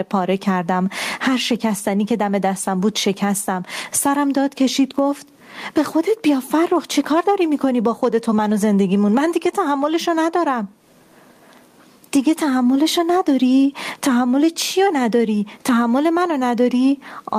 پاره کردم هر شکستنی که دم دستم بود شکستم سرم داد کشید گفت به خودت بیا فرخ چه کار داری میکنی با خودت و من و زندگیمون من دیگه تحملشو ندارم دیگه تحملشو نداری؟ تحمل چی رو نداری؟ تحمل منو نداری؟